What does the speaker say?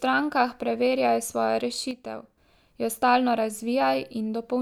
strankah preverjaj svojo rešitev, jo stalno razvijaj in